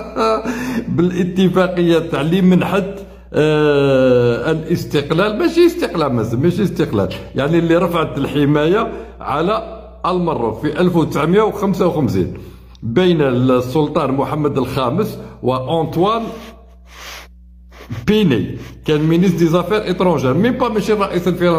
بالاتفاقيه تاع اللي منحت آه الاستقلال ماشي استقلال مازال ماشي استقلال يعني اللي رفعت الحمايه على المروك في 1955 بين السلطان محمد الخامس وانطوان بيني كان مينيس دي زافير اترونجير مي با ماشي الرئيس الفرنسي